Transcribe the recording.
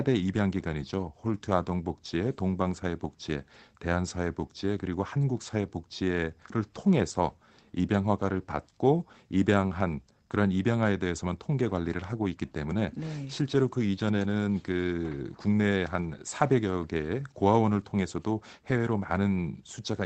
입양 기관이죠. 홀트 아동복지에동방사회복지에대한사회복지에 그리고 한국사회복지에를 통해서 입양 허가를 받고 입양한 그런 입양아에 대해서만 통계 관리를 하고 있기 때문에 네. 실제로 그 이전에는 그 국내 한 400여 개의 고아원을 통해서도 해외로 많은 숫자가